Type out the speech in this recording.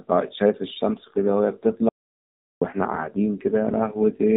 طا- شايف الشمس كده وهي بتطلع واحنا قاعدين كده يا لهوتي